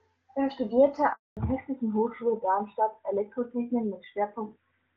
Er studierte der Technischen Hochschule Darmstadt Elektrotechnik mit Schwerpunkt